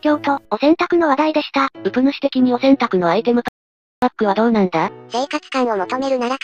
況と、お洗濯の話題でした。ウプ主的にお洗濯のアイテムパックはどうなんだ生活感を求めるなら